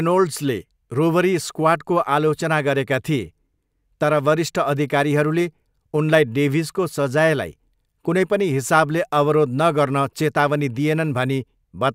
रेनोल्ड्सले robbery स्क्वाडको आलोचना गरेका थिए, तर वरिष्ठ अधिकारीहरूले उनलाई डेभिसको सजायलाई कुनै पनि हिसाबले अवरोध नगर्न चेतावनी दिएनन् भनी